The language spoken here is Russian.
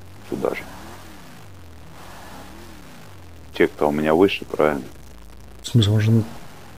туда же. Чек-то у меня выше, правильно? В смысле, он ну,